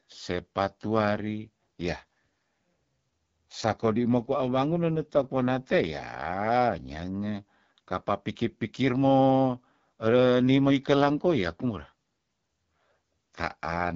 sepatuari yah sako di mo kwa wewangun nenetok wonate yah nyanya kapa piki- pikir moereni moikelangkou yah kumura taan